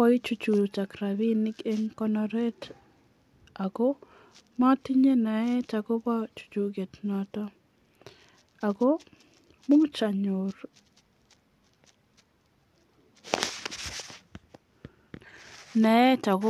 kokoichuchuchak rabinik ing' konoret ako matinye naet akobo chuchuget nootok ako muuch anyor naet